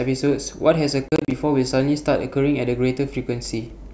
episodes what has occurred before will suddenly start occurring at A greater frequency